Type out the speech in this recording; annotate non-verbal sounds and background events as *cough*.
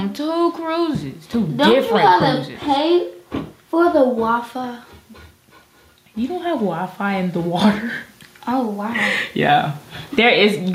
two cruises, 2 don't different you gotta cruises. Pay for the Wi-Fi. You don't have Wi-Fi in the water. Oh wow. *laughs* yeah, there is. You